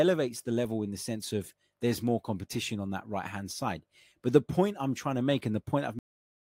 elevates the level in the sense of there's more competition on that right hand side. But the point I'm trying to make, and the point I've